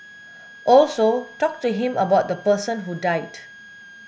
also talk to him about the person who died